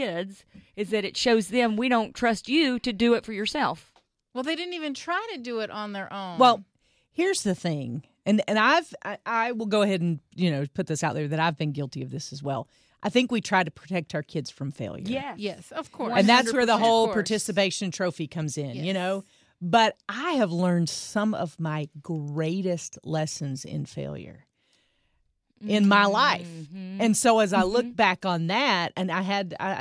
kids is that it shows them we don't trust you to do it for yourself. Well, they didn't even try to do it on their own. Well, here's the thing. And and I've I, I will go ahead and, you know, put this out there that I've been guilty of this as well. I think we try to protect our kids from failure. Yes. Yes, of course. And that's where the whole participation trophy comes in, yes. you know. But I have learned some of my greatest lessons in failure in my mm-hmm. life. Mm-hmm. And so as I mm-hmm. look back on that, and I had, I,